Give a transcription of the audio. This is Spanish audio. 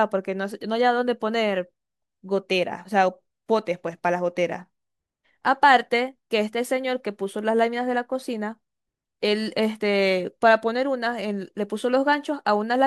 porque no, se- no había dónde poner goteras, o sea, potes, pues, para las goteras. Aparte, que este señor que puso las láminas de la cocina, él, este, para poner unas, él le puso los ganchos a unas